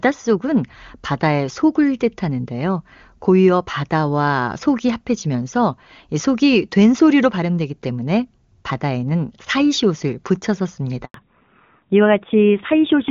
바닷속은 바다의 속을 뜻하는데요. 고유어 바다와 속이 합해지면서 속이 된 소리로 발음되기 때문에 바다에는 사이시옷을 붙여서 씁니다. 이와 같이 사이시옷이